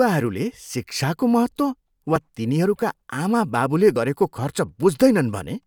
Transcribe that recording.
युवाहरूले शिक्षाको महत्त्व वा तिनीहरूका आमाबाबुले गरेको खर्च बुझ्दैनन् भन्ने